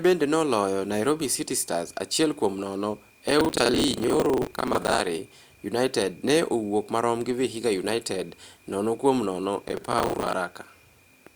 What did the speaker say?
bende noloyo Nairobi City Stars achiel kuom nono e Utalii nyoro ka Mathare United ne owuok marom gi Vihiga United nono kuom nono e paw Ruaraka.